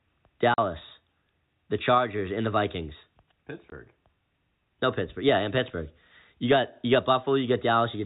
Dallas, the Chargers, and the Vikings. Pittsburgh. No Pittsburgh. Yeah, and Pittsburgh. You got you got Buffalo, you got Dallas, you get